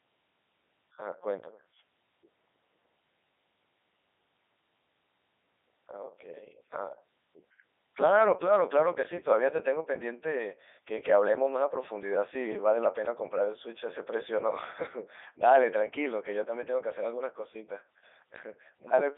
Ajá, cuéntame. Ok. Ah, claro, claro, claro que sí. Todavía te tengo pendiente que, que hablemos más a profundidad si vale la pena comprar el Switch a ese precio o no. Dale, tranquilo, que yo también tengo que hacer algunas cositas. Dale,